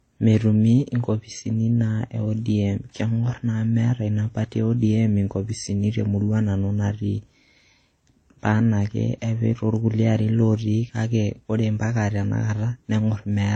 metumi inkopisini naa e ODM, keng'or naa meeta ina party e ODM inkopisini te murrua nanu natii anake epik tolkurie arrin lotii ake ore mpaka o tena kata neng'or meeta